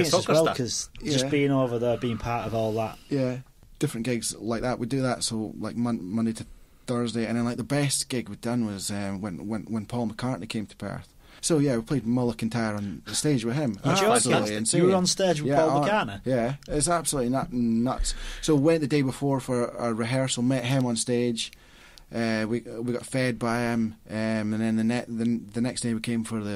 as well, because yeah. just being over there, being part of all that. Yeah, different gigs like that. We do that, so like mon- Monday to Thursday, and then like the best gig we have done was um, when when when Paul McCartney came to Perth. So yeah, we played Muller Tire on the stage with him. That's ah, absolutely insane. You were on stage with yeah, Paul McCartney. Yeah, it's absolutely nuts. So went the day before for a rehearsal, met him on stage uh, we we got fed by him, um, and then the net the, the next day we came for